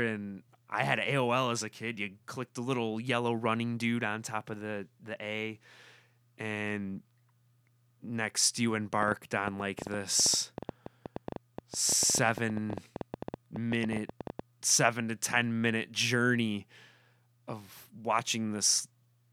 and I had AOL as a kid. You click the little yellow running dude on top of the the A, and next you embarked on like this seven minute, seven to ten minute journey of watching this